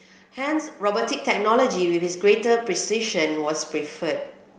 hence robotic technology with its greater precision was preferred